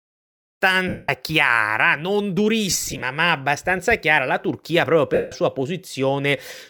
abbastanza chiara, non durissima, ma abbastanza chiara la Turchia proprio per sua posizione